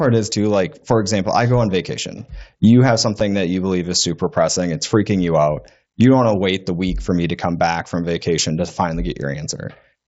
part is too, like, for example, I go on vacation. You have something that you believe is super pressing, it's freaking you out. You don't want to wait the week for me to come back from vacation to finally get your answer.